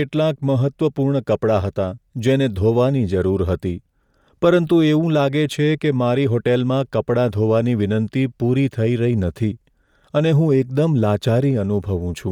કેટલાંક મહત્ત્વપૂર્ણ કપડાં હતાં જેને ધોવાની જરૂર હતી, પરંતુ એવું લાગે છે કે મારી હોટલમાં કપડાં ધોવાની વિનંતી પૂરી થઈ રહી નથી, અને હું એકદમ લાચારી અનુભવું છું.